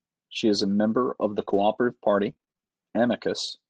She is a member of the Co-operative Party, Amicus